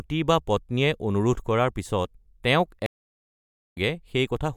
পতি বা পত্নীয়ে অনুৰোধ কৰাৰ পিছত তেওঁক লাগে সেই কথা